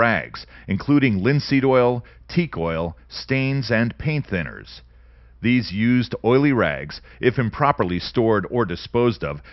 rags, including linseed oil, teak oil, stains, and paint thinners. These used oily rags, if improperly stored or disposed of,